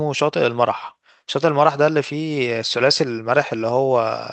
شاطئ المرح شاطئ المرح ده اللي فيه الثلاثي المرح اللي هو